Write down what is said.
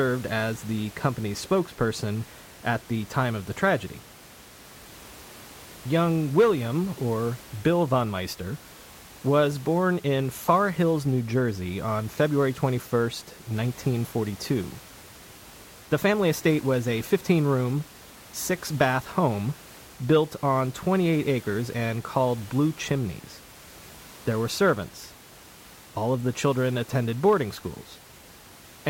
served as the company's spokesperson at the time of the tragedy. Young William, or Bill von Meister, was born in Far Hills, New Jersey on February 21, 1942. The family estate was a 15 room, six bath home built on 28 acres and called Blue Chimneys. There were servants. All of the children attended boarding schools.